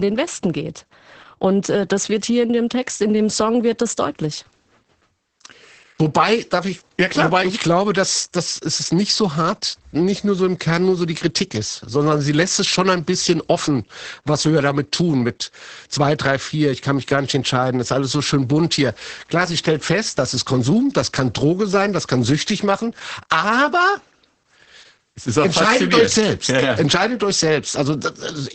den Westen geht. Und äh, das wird hier in dem Text, in dem Song wird das deutlich. Wobei, darf ich, ja, klar. wobei ich glaube, dass, dass es nicht so hart, nicht nur so im Kern nur so die Kritik ist, sondern sie lässt es schon ein bisschen offen, was wir damit tun, mit zwei, drei, vier, ich kann mich gar nicht entscheiden, ist alles so schön bunt hier. Klar, sie stellt fest, das ist Konsum, das kann Droge sein, das kann süchtig machen, aber Entscheidet euch selbst. Ja, ja. Entscheidet euch selbst. Also